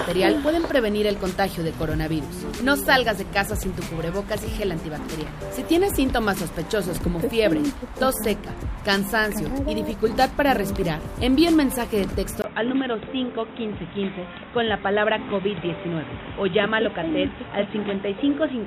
antibacterial pueden prevenir el contagio de coronavirus. No salgas de casa sin tu cubrebocas y gel antibacterial. Si tienes síntomas sospechosos como fiebre, tos seca, cansancio y dificultad para respirar, envíe un mensaje de texto al número 51515 con la palabra COVID-19 o llama al Locatel al 55